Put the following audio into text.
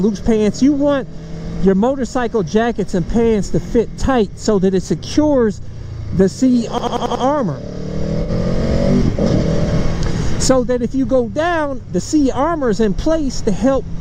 loose pants. You want your motorcycle jackets and pants to fit tight so that it secures the CE armor. So that if you go down, the CE armor is in place to help,